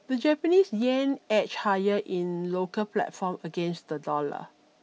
the Japanese yen edged higher in local platform against the dollar